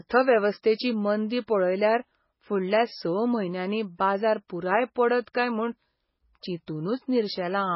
अर्थवेवस्थेची मंदी पळयल्यार फुडल्या स म्हयन्यांनी बाजार पुराय पडत काय म्हूण चिंतूनच निर्शेलां हांव.